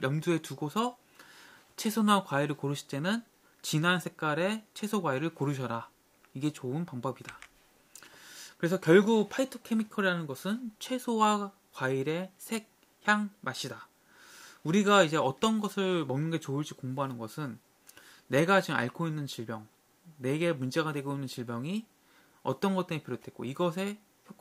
염두에 두고서 채소나 과일을 고르실 때는 진한 색깔의 채소 과일을 고르셔라. 이게 좋은 방법이다. 그래서 결국 파이토케미컬이라는 것은 채소와 과일의 색, 향, 맛이다. 우리가 이제 어떤 것을 먹는 게 좋을지 공부하는 것은 내가 지금 앓고 있는 질병, 내게 문제가 되고 있는 질병이 어떤 것 때문에 비롯됐고 이것에